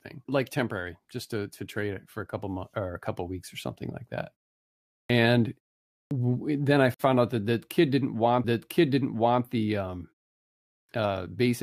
thing, like temporary, just to to trade it for a couple months or a couple weeks or something like that. And w- then I found out that the kid didn't want the um, uh, bass